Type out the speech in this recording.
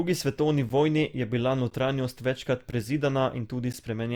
drugi svetovni vojni je bila notranjost večkrat prezidana in tudi spremenjena.